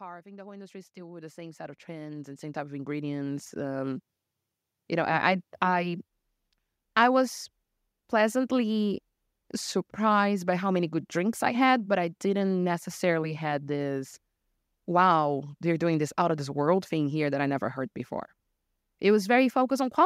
par. I think the whole industry is still with the same set of trends and same type of ingredients. Um, you know, I I I was pleasantly surprised by how many good drinks I had, but I didn't necessarily had this wow, they're doing this out of this world thing here that I never heard before it was very focused on